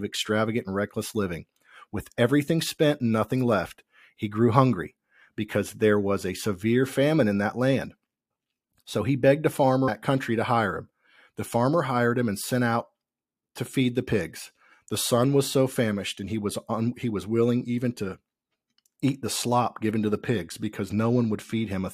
extravagant and reckless living. With everything spent and nothing left, he grew hungry because there was a severe famine in that land. So he begged a farmer that country to hire him. The farmer hired him and sent out to feed the pigs. The son was so famished, and he was un- he was willing even to eat the slop given to the pigs because no one would feed him a